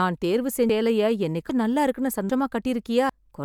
நான் தேர்வு செஞ்ச சேலைய என்னிக்காச்சு நல்லா இருக்குன்னு சந்தோஷமா கட்டிருக்கியா.